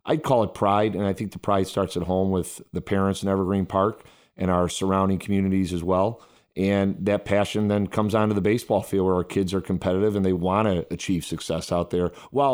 I'd call it pride, and I think the pride starts at home with the parents in Evergreen Park and our surrounding communities as well. And that passion then comes onto the baseball field where our kids are competitive and they want to achieve success out there, while,